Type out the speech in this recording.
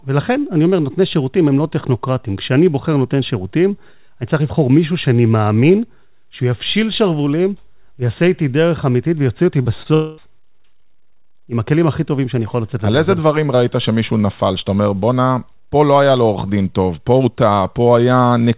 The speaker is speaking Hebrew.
ולכן אני אומר, נותני שירותים הם לא טכנוקרטים. כשאני בוחר נותן שירותים, אני צריך לבחור מישהו שאני מאמין שהוא יפשיל שרוולים יעשה איתי דרך אמיתית ויוציא אותי בסוף עם הכלים הכי טובים שאני יכול לצאת. על איזה דברים ראית שמישהו נפל? שאתה אומר, בואנה, פה לא היה לו עורך דין טוב, פה הוא טעה, פה היה